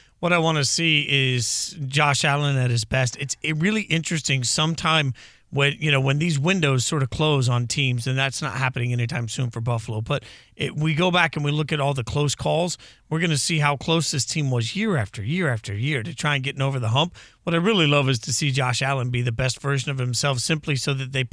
what I want to see is Josh Allen at his best. It's really interesting sometime – when you know when these windows sort of close on teams, and that's not happening anytime soon for Buffalo. But it, we go back and we look at all the close calls. We're going to see how close this team was year after year after year to try and getting over the hump. What I really love is to see Josh Allen be the best version of himself, simply so that they